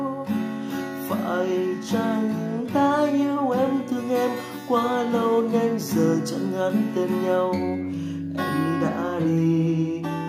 phải chăng ta yêu em thương em quá lâu nên giờ chẳng ngắn tên nhau em đã đi